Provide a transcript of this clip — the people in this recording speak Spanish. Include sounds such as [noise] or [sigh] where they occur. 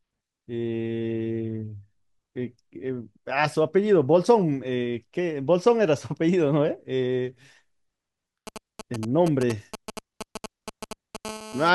Eh, eh, eh, ah, su apellido, Bolsón. Eh, ¿qué? Bolsón era su [laughs] apellido, ¿no? eh? Eh, el nombre. Ah,